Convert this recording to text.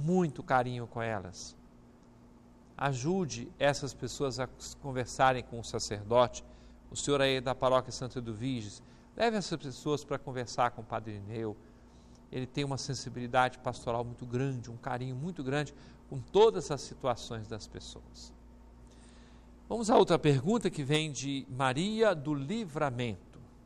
muito carinho com elas ajude essas pessoas a conversarem com o sacerdote. O senhor aí da paróquia Santa Eduviges, leve essas pessoas para conversar com o Padre Neu, Ele tem uma sensibilidade pastoral muito grande, um carinho muito grande com todas as situações das pessoas. Vamos a outra pergunta que vem de Maria do Livramento.